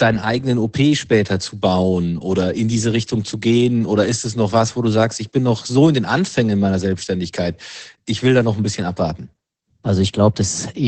deinen eigenen OP später zu bauen oder in diese Richtung zu gehen? Oder ist es noch was, wo du sagst, ich bin noch so in den Anfängen meiner Selbstständigkeit, ich will da noch ein bisschen abwarten? Also ich glaube, das ist eher